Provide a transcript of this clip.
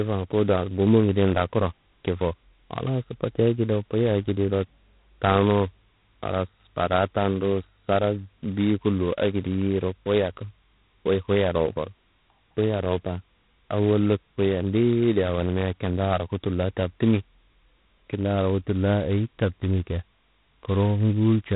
kifowuwan kuduwan gumbundede ndokuro kifowo. Halas wote akedo kuyi akediro tawunu, halas fadaá tanduwu sara biyikullu akediro kuyi yaku, wuyi kuyiaro ko kuyiaro ko. Awollo kuyia ndeye yedi awonimia kintawu araku tulla taptimi, kintawu tulla ayi taptimi kia? Kuru nguwul